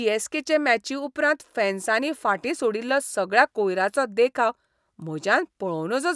S. K. चे मॅची उपरांत फॅन्सानी फाटीं सोडिल्लो सगळ्या कोयराचो देखाव म्हज्यान पळंव नज